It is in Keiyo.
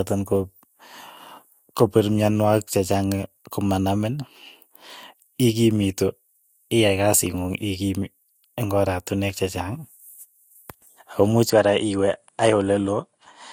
kopiir myonwokik che chaang komanamin ikimitu, iyai kasiing'ung, ikiim eng' oratinwek che chang, ako muuch kora iwe akoi ole loo.